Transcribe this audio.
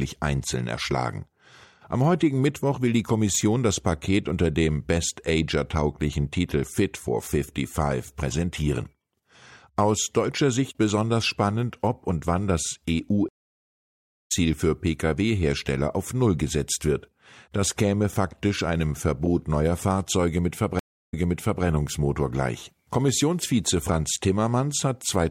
einzeln erschlagen. Am heutigen Mittwoch will die Kommission das Paket unter dem Best-Ager-tauglichen Titel Fit for 55 präsentieren. Aus deutscher Sicht besonders spannend, ob und wann das EU-Emissionsziel für Pkw-Hersteller auf Null gesetzt wird. Das käme faktisch einem Verbot neuer Fahrzeuge mit Verbrennungsmotor gleich. Kommissionsvize Franz Timmermans hat